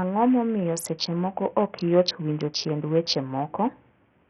Ang'o momiyo seche moko ok yot winjo tiend weche moko?